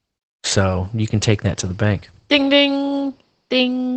So you can take that to the bank. Ding, ding, ding.